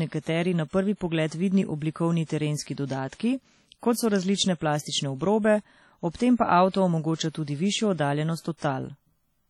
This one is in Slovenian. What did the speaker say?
nekateri na prvi pogled vidni oblikovni terenski dodatki, kot so različne plastične obrobe, ob tem pa avto omogoča tudi višjo oddaljenost od tal.